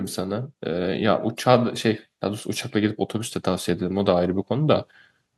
sana. Ee, ya uçağı da- şey daha doğrusu uçakla gidip otobüste tavsiye ederim. O da ayrı bir konu da.